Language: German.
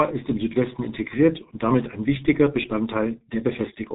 ist im Südwesten integriert und damit ein wichtiger Bestandteil der Befestigung.